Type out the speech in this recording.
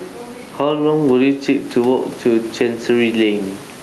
How Long Will IT Take to Walk to Chancery Lane